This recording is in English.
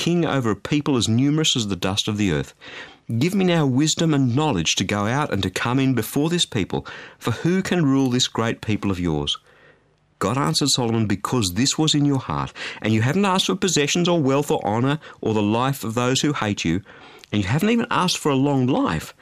king over a people as numerous as the dust of the earth. Give me now wisdom and knowledge to go out and to come in before this people, for who can rule this great people of yours? God answered Solomon, Because this was in your heart, and you haven't asked for possessions or wealth or honour or the life of those who hate you, and you haven't even asked for a long life,